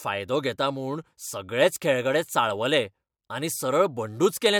फायदो घेता म्हूण सगळेच खेळगडे चाळवले, आनी सरळ बंडूच केलें